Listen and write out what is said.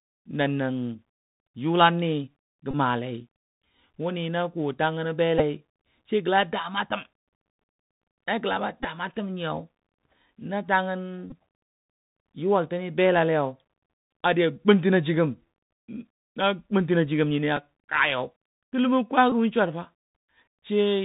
nən nə yulan na kuwo tangə no belei se gəla dama təm na gəla ma dadama təm nyiu na tangən yuwal tən ni bela le yau adi a gun təgo jigəm, tʊlʊmɔ kwago win swar fa se